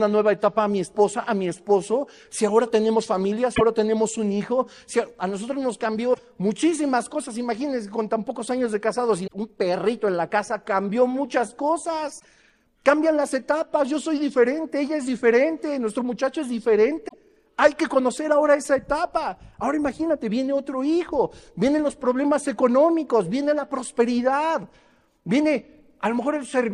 nueva etapa a mi esposa, a mi esposo, si ahora tenemos familia, ahora tenemos un hijo, si a, nosotros nos cambió muchísimas cosas, imagínense con tan pocos años de casados y perrito en la casa cambió muchas cosas. Cambian las etapas, yo soy diferente, ella es diferente, nuestro muchacho es diferente. Hay que conocer ahora esa etapa. Ahora imagínate, viene otro hijo, vienen los problemas económicos, viene la prosperidad, viene a lo mejor el servir